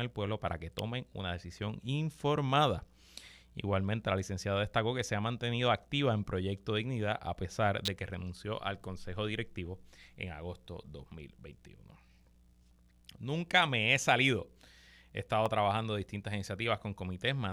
el pueblo para que tomen una decisión informada. Igualmente, la licenciada destacó que se ha mantenido activa en Proyecto Dignidad a pesar de que renunció al Consejo Directivo en agosto 2021. Nunca me he salido He estado trabajando distintas iniciativas con comités,